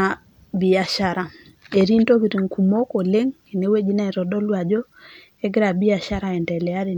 biashara , etii ntokitin kumok oleng naitodolu ajo kegira biashara tene